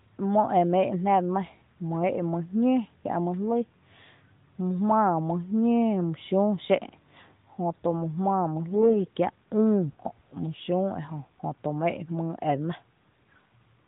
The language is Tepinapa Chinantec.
Mó e my én'n jnⱥ re nɇ, my én'n mý jñǿǿ kiä' mý jlíi my jmáa mý jñǿǿ mý xüü xén'n jötu my jmáa mý jlíi kiä' üÜ mý xüü ejö jötu my én'n jmýy eri nɇ